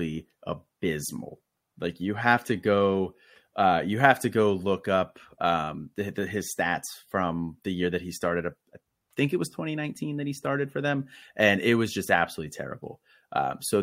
abysmal like you have to go, uh, you have to go look up um, the, the, his stats from the year that he started. I think it was 2019 that he started for them, and it was just absolutely terrible. Um, so